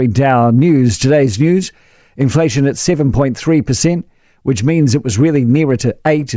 dour news. Today's news inflation at 7.3%, which means it was really nearer to 8